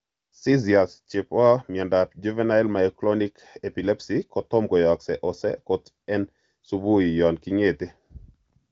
Seizures chepo miondap juvenile myoclonic epilepsy kotam koyagse ose kot en supui yon kakgingete.